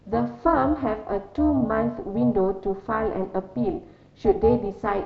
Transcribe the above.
the firm have a two month window to file an appeal should they decide